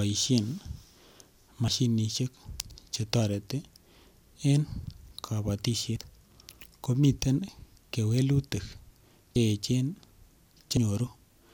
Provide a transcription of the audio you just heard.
koboishen mashinishek chetoreti en kabotishet ko miten kewelutik cheechen chenyoru